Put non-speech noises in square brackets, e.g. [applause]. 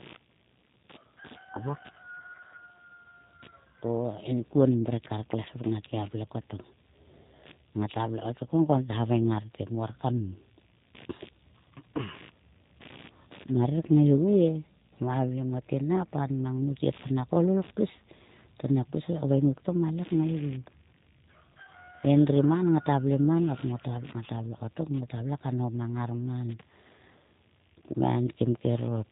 [noise] to enkuo mrek kar kles ngat gia vle kottok ngata vle kottok ku tnokol thaveing ngar te, muor kam marer kneigu e. "Muaka vle mote na kpaal mang mu tet ko nak koulol kpis, to nak pis le kveng nguk to muale kngaigu." he endri maan ngata vle maan. Kom kaenenkim kero